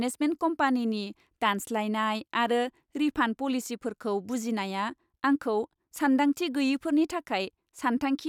management कम्पानिनि दानस्लायनाय आरो रिफान्ड पलिसिफोरखौ बुजिनाया आंखौ सानदांथि गैयैफोरनि थाखाय सानथांखि